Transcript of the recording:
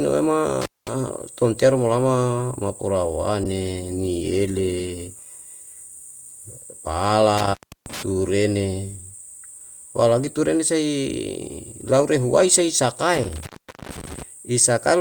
nuwema tonteru mo lama mau purawane, niele, pala, turene, apalagi turene sei lau rehuwai sei sakae, isakae